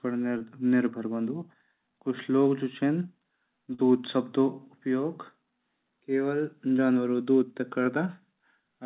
पर निर्भर हूंदू। कुछ लोग जू छन दूध शबदो उपयोग केवल जानवरों दूध थै करदा।